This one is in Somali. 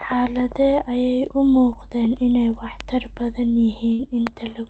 Xaaladdee ayay u muuqdeen inay waxtar badan yihiin inta lagu